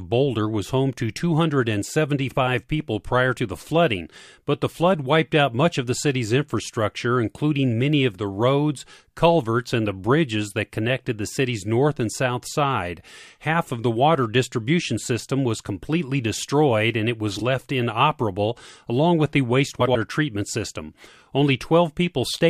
of Boulder was home to 275 people prior to the flooding, but the flood wiped out much of the city's infrastructure, including many of the roads, culverts, and the bridges that connected the city's north and south side. Half of the water distribution system was completely destroyed and it was left inoperable, along with the wastewater treatment system. Only 12 people stayed